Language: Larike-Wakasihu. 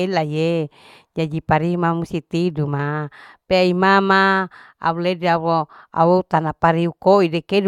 heelaye jaji parima musi tiduma pei mama au lede auwo au tana pariu koi